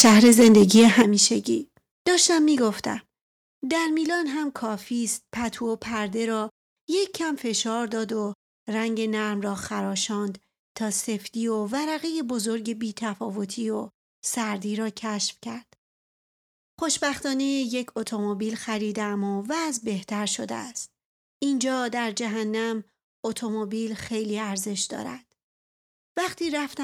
شهر زندگی همیشگی داشتم میگفتم در میلان هم کافی است پتو و پرده را یک کم فشار داد و رنگ نرم را خراشاند تا سفتی و ورقه بزرگ تفاوتی و سردی را کشف کرد. خوشبختانه یک اتومبیل خریدم و وضع بهتر شده است. اینجا در جهنم اتومبیل خیلی ارزش دارد. وقتی رفتم